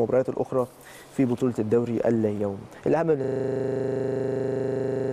الأخرى في بطولة الدوري اليوم الأهم بالنسبة